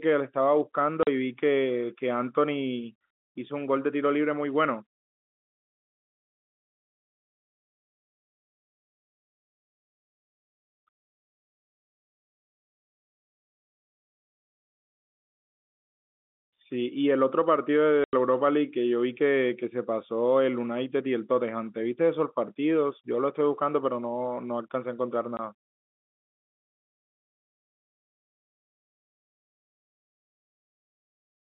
que le estaba buscando y vi que, que Anthony hizo un gol de tiro libre muy bueno. Sí, y el otro partido de la Europa League que yo vi que, que se pasó el United y el Tottenham, ¿te viste esos partidos? Yo lo estoy buscando, pero no, no alcancé a encontrar nada.